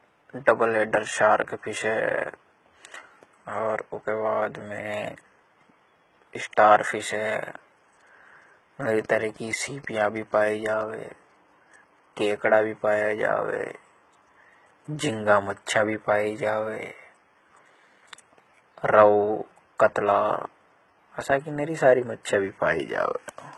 डबल एडर shark fish है। और उके बाद में स्टार फिश है। नरी तरह की सीपिया भी पाए जावे। केकडा भी पाए जावे। जिंगा मच्चा भी पाए जावे। रव, कतला असा कि नरी सारी मच्चा भी पाए जावे।